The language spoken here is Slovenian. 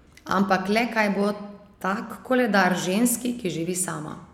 Ampak le kaj bo tak koledar ženski, ki živi sama?